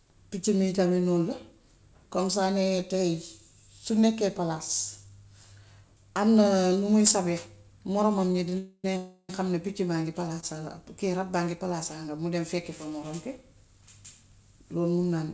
Picc mii tamit noon la. Comme ça nii tay, su nekkee palaas, am na nu muy sabee moroomam ya dinañ xam ne picc maa ngi palaas sàngam mu def fekk fa. Loolu moom